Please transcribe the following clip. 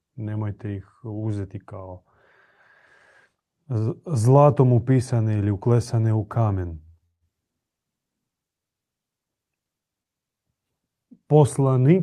Nemojte ih uzeti kao zlatom upisane ili uklesane u kamen. Poslanika